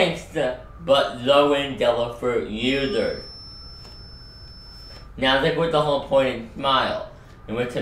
mixed but low end Devil Fruit users. Now think with the whole point in Smile. and was to